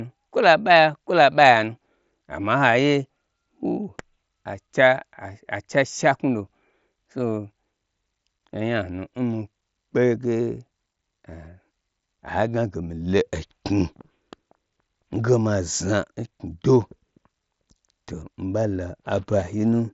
nnu kwo la ɓaya kwo la ɓayanu amma n haiye u u u achi asha knwu lo so onyanu n mi kpege agnage milo eknyi ngema zna oknyi do to mi balo abayi nu